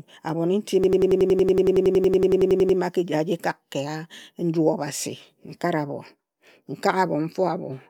abhon nti ma a ki ji aji kak ka nju Obhasi nkare abho, Nkag abho nfo abho,